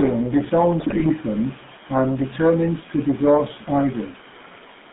Julian disowns Ethan and determines to divorce Ivy.